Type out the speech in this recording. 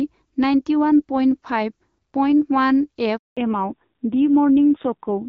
ninety one point five point one F एमाव डि मरनिं श'खौ